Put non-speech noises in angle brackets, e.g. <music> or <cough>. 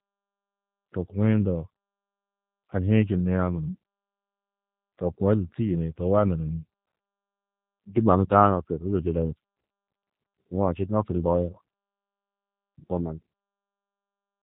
To kugiĩ ndo aši-ĩ čindĩ a muro, to koo do tîyi ni burwanuru ni ndû mannu daarã <unintelligible> aũ ašinno čundoo mbo mannu